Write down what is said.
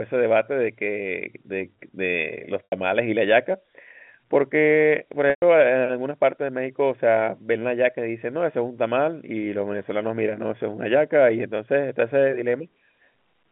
ese debate de que de, de los tamales y la hallaca, porque, por ejemplo, en algunas partes de México, o sea, ven la hallaca y dicen, no, eso es un tamal, y los venezolanos miran, no, eso es una hallaca, y entonces está ese dilema.